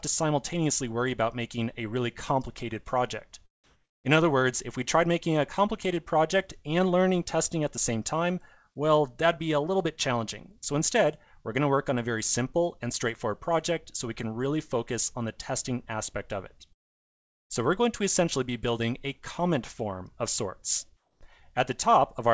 to simultaneously worry about making a really complicated project. In other words, if we tried making a complicated project and learning testing at the same time, well, that'd be a little bit challenging. So instead, we're going to work on a very simple and straightforward project so we can really focus on the testing aspect of it. So we're going to essentially be building a comment form of sorts. At the top of our